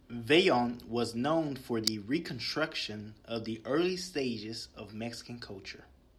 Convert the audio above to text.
Vaillant was known for the reconstruction of the early stages of Mexican Culture.